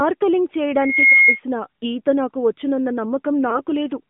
Snorkelling చేయడానికి కావాల్సిన ఈత నాకు వచ్చునన్న నమ్మకం నాకు లేదు.